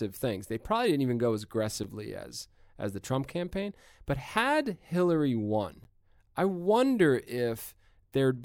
things. They probably didn't even go as aggressively as as the Trump campaign. But had Hillary won, I wonder if there'd